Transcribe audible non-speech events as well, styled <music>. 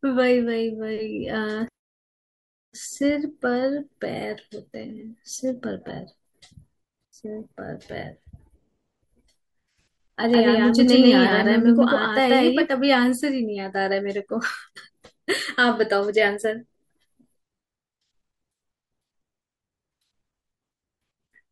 वही वही वही अ, सिर पर पैर होते हैं सिर पर पैर सिर पर पैर अरे यार मुझे नहीं आ रहा है मैं मेरे को आता है ये बट अभी आंसर ही नहीं याद आ रहा है मेरे को <laughs> आप बताओ मुझे आंसर